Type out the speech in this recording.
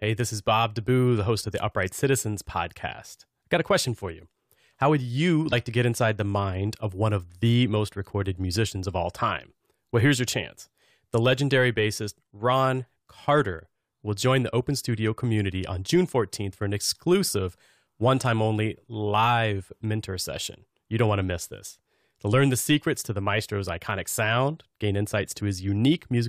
Hey, this is Bob DeBoo, the host of the Upright Citizens podcast. I've got a question for you. How would you like to get inside the mind of one of the most recorded musicians of all time? Well, here's your chance. The legendary bassist Ron Carter will join the open studio community on June 14th for an exclusive, one time only live mentor session. You don't want to miss this. To learn the secrets to the maestro's iconic sound, gain insights to his unique musical